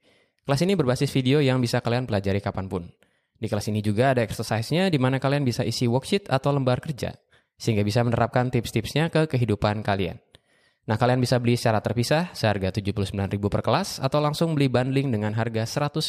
Kelas ini berbasis video yang bisa kalian pelajari kapanpun. Di kelas ini juga ada exercise-nya di mana kalian bisa isi worksheet atau lembar kerja, sehingga bisa menerapkan tips-tipsnya ke kehidupan kalian. Nah, kalian bisa beli secara terpisah seharga rp 79.000 per kelas atau langsung beli bundling dengan harga rp